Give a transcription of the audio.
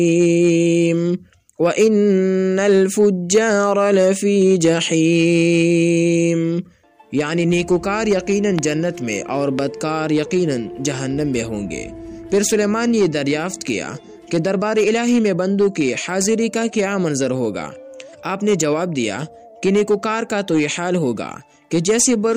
نعیم یعنی نیکوکار یقیناً جنت میں اور بدکار یقیناً جہنم میں ہوں گے پھر سلیمان یہ دریافت کیا کہ دربار الہی میں بندو کی حاضری کا کیا منظر ہوگا آپ نے جواب دیا کہ نیکوکار کا تو یہ حال ہوگا کہ جیسے